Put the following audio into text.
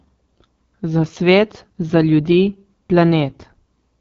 Za svet, za ljudi, planet.